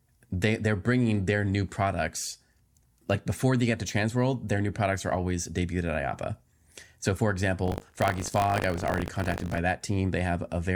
they, they're bringing their new products. Like before they get to Transworld, their new products are always debuted at IAAPA. So, for example, Froggy's Fog, I was already contacted by that team. They have a very